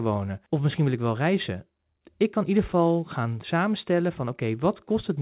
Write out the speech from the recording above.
wonen. Of misschien wil ik wel reizen ik kan in ieder geval gaan samenstellen van oké, wat kost het